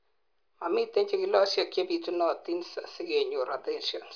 momiten chikilosiek chebitunotin asi kenyor adhesions